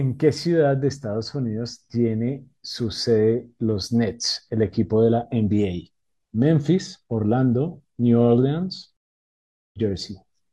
¿en qué ciudad de Estados Unidos tiene su sede los Nets, el equipo de la NBA? ¿Memphis, Orlando, New Orleans Jersey?